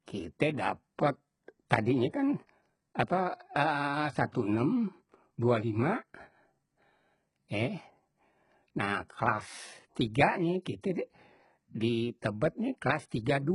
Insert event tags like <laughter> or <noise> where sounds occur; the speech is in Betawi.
kite dapet tadinye kan apa <hesitation> satu enem, dua lima eh nah klas tiganye kite di tebetnye klas tiga